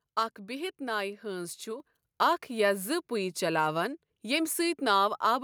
اکھ بِہِتھ نایہِ حٲنٛز چھُ اکھ یا زٕ پِھیُہ چلاون ییٚمہِ سۭتۍ ناو